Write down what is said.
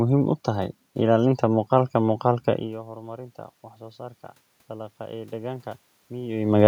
muhiim u tahay ilaalinta muuqaalka muuqaalka iyo horumarinta wax-soo-saarka dalagga ee deegaanka miyi iyo